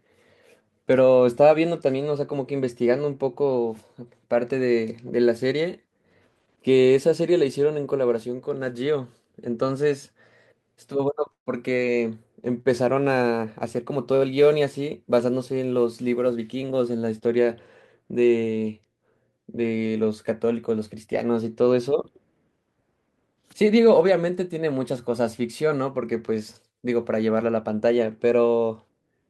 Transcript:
Pero estaba viendo también, o sea, como que investigando un poco parte de, de la serie. que esa serie la hicieron en colaboración con Nat Geo. Entonces, estuvo bueno porque empezaron a hacer como todo el guión y así, basándose en los libros vikingos, en la historia de, de los católicos, los cristianos y todo eso. Sí, digo, obviamente tiene muchas cosas ficción, ¿no? Porque pues, digo, para llevarla a la pantalla, pero...